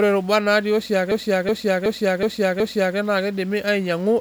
Ore rubat naati oshiake naa keidimi ainyang'u